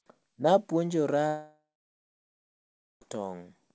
Napuonjora tong'